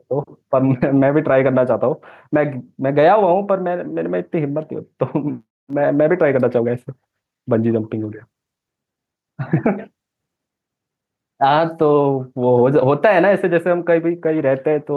तो पर मैं, मैं भी ट्राई करना चाहता हूँ मैं मैं गया हुआ हूँ पर मैं मेरे में इतनी हिम्मत नहीं होती तो मैं मैं भी ट्राई करना चाहूंगा ऐसे बंजी जंपिंग हो गया हाँ तो वो हो, होता है ना ऐसे जैसे हम कहीं भी कहीं रहते हैं तो